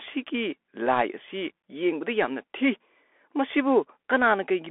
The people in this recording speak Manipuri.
ꯃꯁꯤꯒꯤ ꯂꯥꯢ ꯑꯁꯤ ꯌꯦꯡꯕꯗ ꯌꯥꯝꯅ ꯊꯤ꯫ ꯃꯁꯤꯕꯨ ꯀꯅꯥꯅ ꯀꯩꯒꯤ